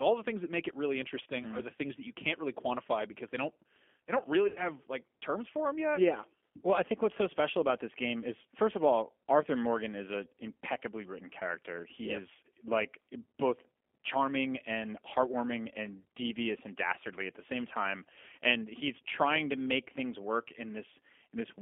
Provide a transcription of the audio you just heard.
All the things that make it really interesting mm. are mm-hmm. the things that you can't really quantify because they don't they don't really have like terms for them yet. Yeah. Well, I think what's so special about this game is, first of all, Arthur Morgan is an impeccably written character. He yep. is like both charming and heartwarming and devious and dastardly at the same time and he's trying to make things work in this in this